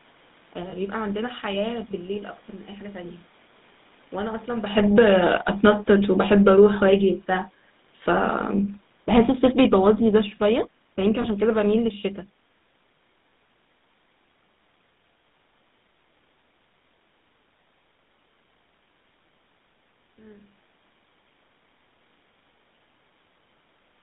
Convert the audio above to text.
آه، بيبقى عندنا حياة بالليل أكتر من أي حاجة تانية وانا اصلا بحب اتنطط وبحب اروح واجي وبتاع ف بحس الصيف بيبوظ لي ده شويه فيمكن عشان كده بميل للشتاء مم.